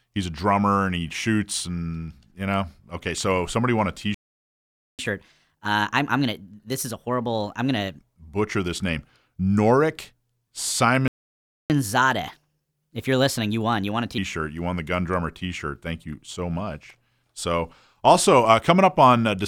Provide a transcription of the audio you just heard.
he's a drummer and he shoots and you know. Okay, so somebody won a T-shirt. Uh, I'm I'm gonna. This is a horrible. I'm gonna butcher this name. Norik Simonzade. If you're listening, you won. You won a T-shirt. You won the gun drummer T-shirt. Thank you so much. So. Also, uh, coming up on uh,